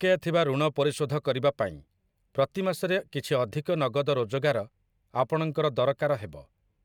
ଥିବା ଋଣ ପରିଶୋଧ କରିବା ପାଇଁ, ପ୍ରତି ମାସରେ କିଛି ଅଧିକ ନଗଦ ରୋଜଗାର ଆପଣଙ୍କର ଦରକାର ହେବ,